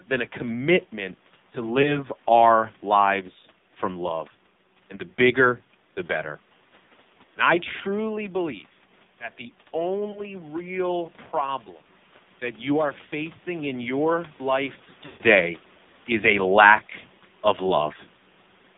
than a commitment to live our lives from love. And the bigger, the better. And I truly believe that the only real problem that you are facing in your life today is a lack of love.